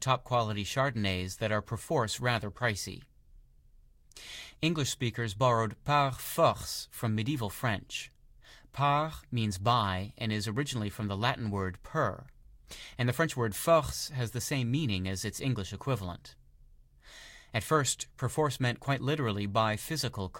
top quality Chardonnays that are perforce rather pricey. English speakers borrowed par force from medieval French. Par means by and is originally from the Latin word per, and the French word force has the same meaning as its English equivalent. At first, perforce meant quite literally by physical